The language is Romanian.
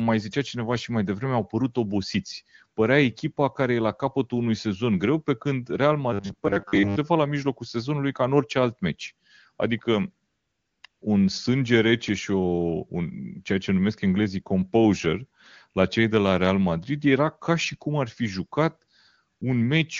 mai zicea cineva și mai devreme, au părut obosiți. Părea echipa care e la capătul unui sezon greu, pe când Real Madrid părea că e undeva la mijlocul sezonului ca în orice alt meci. Adică un sânge rece și o, un, ceea ce numesc englezii composure la cei de la Real Madrid era ca și cum ar fi jucat un meci